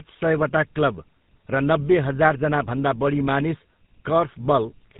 सयवटा क्लब र नब्बे हजारजना भन्दा बढी मानिस कर्फबल